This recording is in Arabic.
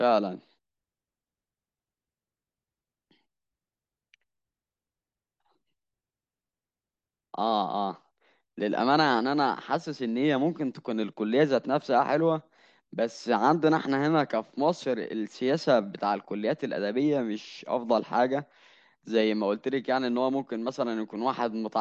فعلا اه اه للأمانة يعني انا حاسس ان هي ممكن تكون الكلية ذات نفسها حلوة بس عندنا احنا هنا كفي مصر السياسة بتاع الكليات الأدبية مش أفضل حاجة زي ما قلت لك يعني ان هو ممكن مثلا يكون واحد